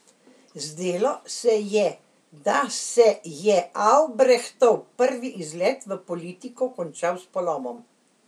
Zdelo se je, da se je Avbrehtov prvi izlet v politiko končal s polomom.